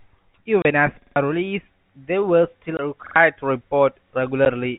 Even as parolees, they were still required to report regularly